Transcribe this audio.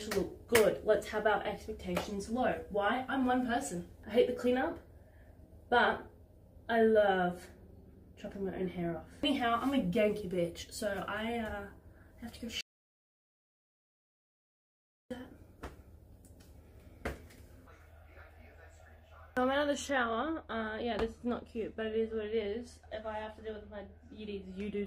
to look good. Let's have our expectations low. Why? I'm one person. I hate the cleanup. But I love chopping my own hair off. Anyhow, I'm a ganky bitch, so I uh, have to go that. So I'm out of the shower. Uh, yeah, this is not cute, but it is what it is. If I have to deal with my beauties, you do